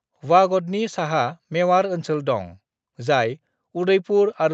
"वागडनि साहा मेवाड़ ओनसोल दं, जाय उदयपुर